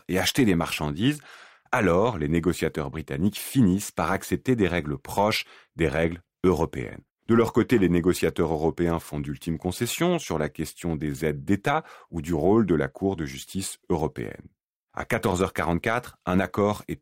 et acheter des marchandises. Alors, les négociateurs britanniques finissent par accepter des règles proches des règles européennes. De leur côté, les négociateurs européens font d'ultimes concessions sur la question des aides d'État ou du rôle de la Cour de justice européenne. À 14h44, un accord est